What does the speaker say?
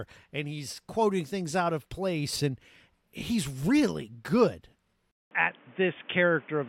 and he's quoting things out of place and he's really good at this character of